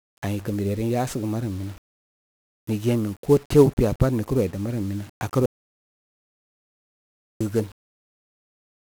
ay kə mi re ren yasəgə marəm minə. Mi ge min ko tew piya pat mi kə rwidə marəm minə, akə gəgən.